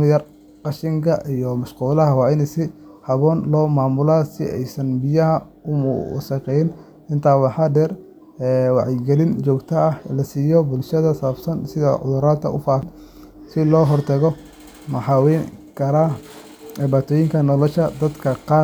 yar. Qashinka iyo musqulaha waa in si habboon loo maamulaa si aysan biyaha u wasakhayn. Intaa waxaa dheer, wacyigelin joogto ah oo la siiyo bulshada ku saabsan sida cudurradaasi ku faafaan iyo sida looga hortago ayaa wax weyn ka tari kara badbaadinta nolosha dadka, gaar